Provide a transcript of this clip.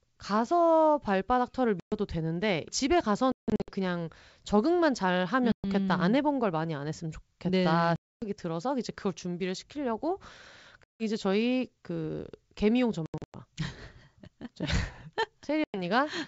가서 발바닥 털을 밀어도 되는데 집에 가서는 그냥 적응만 잘 하면 좋겠다. 안 해본 걸 많이 안 했으면 좋겠다 네. 들어서 이제 그걸 준비를 시키려고. 이제 저희 그 개미용 전문가 체리 언니가